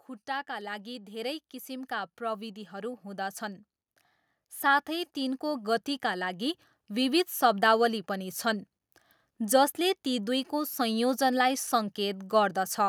खुट्टाका लागि धेरै किसिमका प्रविधिहरू हुँदछन् साथै तिनको गतिका लागि विविध शब्दावली पनि छन् जसले ती दुईको संयोजनलाई सङ्केत गर्दछ।